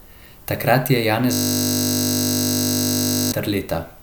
Takrat je Janez Peterleta.